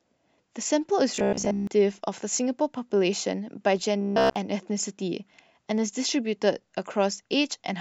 the sample is representative of the Singapore population by gender and ethnicity and is distributed across age and